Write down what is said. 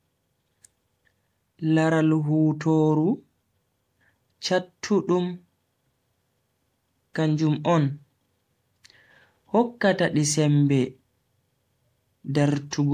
laral hutooru chattudum kanjum on hokkata di sembe dartugo